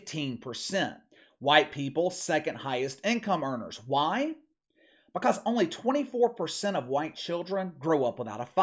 15%. White people, second highest income earners. Why? Because only 24% of white children grow up without a